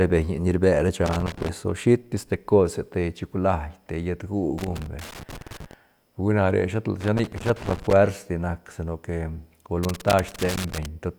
ra beñe ni rbe ra shan pues o shitis te cose te choclai te lletgu guñ beñ hui na re shet sa nic shet la fuers di nac sinoque bolunta steiñ beñ total